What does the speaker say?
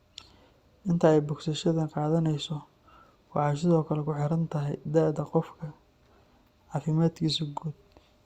Inta ay bogsashada qaadaneyso waxay sidoo kale ku xiran tahay da’da qofka, caafimaadkiisa guud,